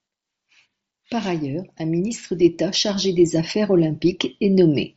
Par ailleurs, un ministre d'État chargé des Affaires olympiques est nommé.